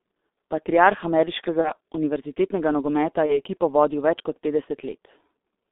Patriarh ameriškega univerzitetnega nogometa ekipo vodil več kot petdeset let.